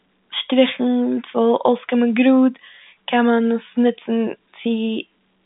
שטריכן ס'זאל אויסקומען גראד קען מען עס נוצן צו